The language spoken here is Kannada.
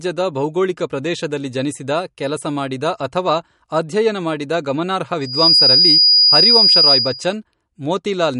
ರಾಜ್ಯದ ಭೌಗೋಳಿಕ ಪ್ರದೇಶದಲ್ಲಿ ಜನಿಸಿದ, ಕೆಲಸ ಮಾಡಿದ ಅಥವಾ ಅಧ್ಯಯನ ಮಾಡಿದ ಗಮನಾರ್ಹ ವಿದ್ವಾಂಸರಲ್ಲಿ ಹರಿವಂಶ ರಾಯ್ ಬಚ್ಚನ್, ಮೋತಿಲಾಲ್